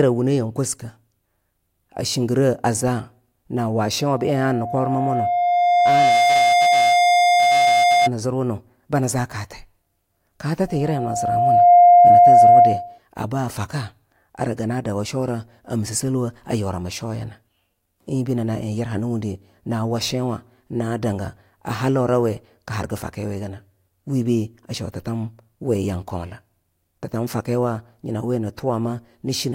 wune yan koske a shingire a za na wa shenwa bii eing anii ni kwabri mamunu anii nizirami tha eing nu nii bulabrami thah nii zirwuni bani za kateh kathati yirayamna ziramuna yithi zirwudi a fakka ara ganna dawa shaura amasiselweh a yurama shauyana eing bii nyina na eing yir hani wundi na washinwa na danga a halaura we ki hargi fakiwe gana we be a shau titomawe yan kaula thiman fakiwa nyina we nii tuwama i